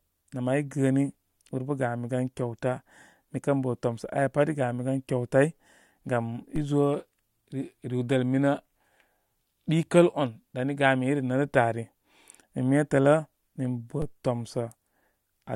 nə may gəəni úr bə gamigan kyauta. Mikən bə tomsə aya pati gamigan kyautai gam i zo riwdəl mini ɓɨkəl on dan i gami iri nétətə ari. Min metələ min bə tomsə